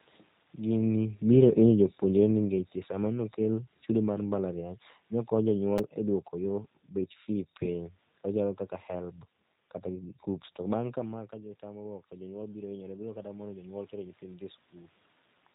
Gini biro hinyo jopuonjre nikech sama nokel chudo mar mbalariany nokonyo jonyuol e duoko yoo bech fee piny machalo kaka helb kata gi kuccps to bang' kama ka nyo tamruok to jonyuol bro hinyore bro kata mono jonyuol tero nyithindni e skul.